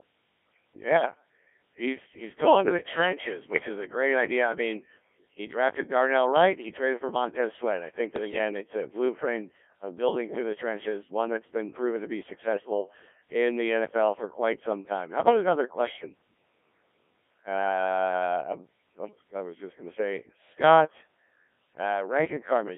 Yeah, he's he's going to the trenches, which is a great idea. I mean he drafted Darnell Wright. He traded for Montez Sweat. I think that again, it's a blueprint of building through the trenches, one that's been proven to be successful in the NFL for quite some time. How about another question? Uh, oh, I was just going to say, Scott uh, Rankin Carmen, do